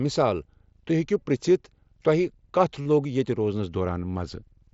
مثال، تہۍ ہیٚکو پرٛژھِتھ،' توہہِ كتھ لو٘گ یتہِ روزنس دوران مزٕ؟